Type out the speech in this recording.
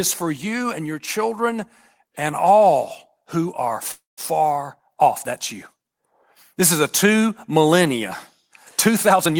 for you and your children and all who are far off. That's you. This is a two millennia, 2,000